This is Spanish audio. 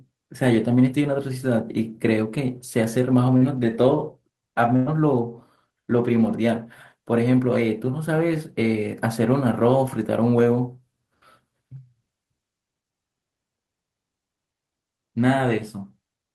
o sea, yo también estoy en otra ciudad y creo que sé hacer más o menos de todo, al menos lo, lo primordial. Por ejemplo, eh, tú no sabes eh, hacer un arroz, fritar un huevo, nada de eso.